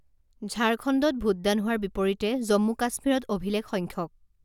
ঝাৰখণ্ডত ভোটদান হোৱাৰ বিপৰীতে জম্মু কাশ্মীৰত অভিলেখ সংখ্যক